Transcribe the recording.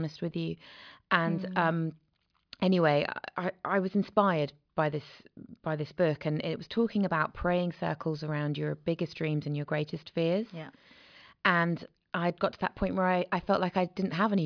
honest with you. And mm. um, anyway, I, I was inspired by this by this book, and it was talking about praying circles around your biggest dreams and your greatest fears. Yeah. And I'd got to that point where I, I felt like I didn't have any